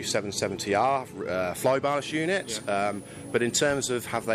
770R uh, unit, yeah. um, but in terms of have they